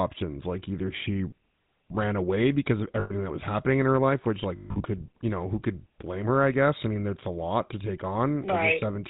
options. Like either she ran away because of everything that was happening in her life, which like who could you know who could blame her? I guess I mean that's a lot to take on right. as a seventeen